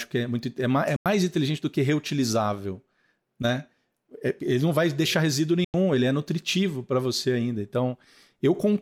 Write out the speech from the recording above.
acho que é muito é, ma, é mais inteligente do que reutilizável, né? É, ele não vai deixar resíduo nenhum, ele é nutritivo para você ainda. Então, eu